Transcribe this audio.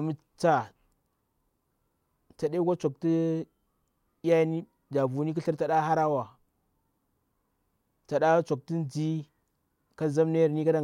mi tsa taɗe kwa tsokti lyayemni davuni khithir tada harawa taɗa tsokti dzi ka zamna yarni kada